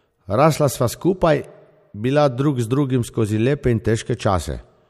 Rasla sva skupaj, bila drug z drugim skozi lepe in težke čase.